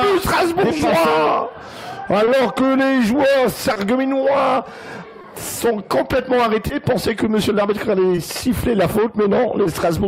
but ah, strasbourgeois Alors que les joueurs sarguminois sont complètement arrêtés, pensaient que monsieur l'arbitre allait siffler la faute, mais non, les Strasbourgeois